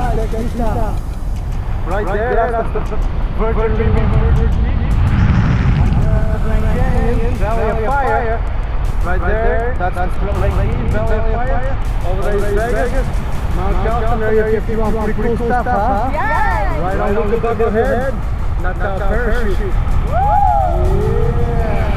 check this out. Right there, that's the Virgin River Virgin Peak. Right there, that's the Grand Canyon, Valley of Fire. Right there, that's the Lake Mead, Valley of Fire. Over there is Vegas. Mount Charleston, Area 51. Pretty cool stuff, huh? Yeah! Right on, look above your head. that's our parachute.